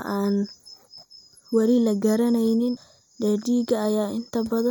aan weli la garanayn, dheddigga ayaa inta badan